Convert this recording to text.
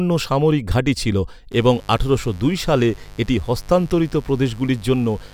সামরিক ঘাঁটি ছিল এবং আঠারোশো দুই সালে এটি হস্তান্তরিত প্রদেশগুলির জন্য